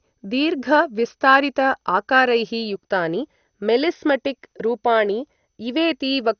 दीर्घ विस्तारित आकारैः युक्तानि मेलिस्मटिक् रूपाणि इवेति